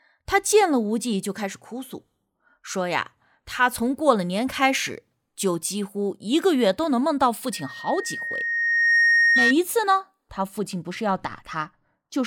他见了无忌就开始哭诉，说呀，他从过了年开始。就几乎一个月都能梦到父亲好几回，每一次呢，他父亲不是要打他，就